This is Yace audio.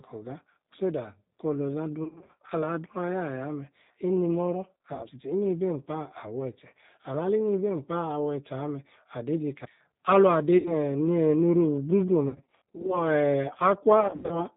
so-that kor-olozadun-yah, alah-dun ayah-ayah-meh, ini-mo-ror, tchi-tchi inyri-beim kpaah aweh tse and ali-inyri-beim kpaah aweh tse ameh, adei dei ka Aluan dei neh-neh no, ru-obru-bru meh, woor eeh akwan dah-wah,